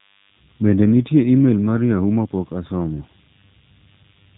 Bende nitie imel mar yahooma pok asomo?